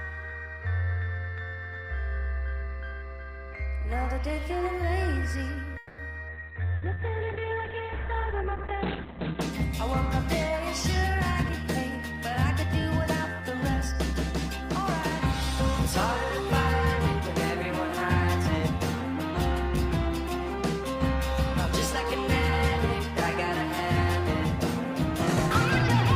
Another day feeling lazy. Nothing to do, I get out of my best.